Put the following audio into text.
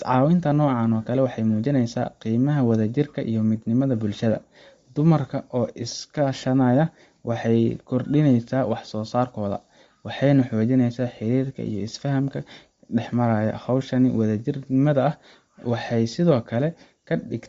Is-caawinta noocan ah waxay muujinaysaa qiimaha wadajirka iyo midnimada bulshada. Dumarka oo iska kaashanaya waxay kordhinayaan wax-soosaarkoda, waxayna xoojinayaan xiriirka iyo is-fahamka dhexmara. Hawshan wadajirka ahi waxay sidoo kale ka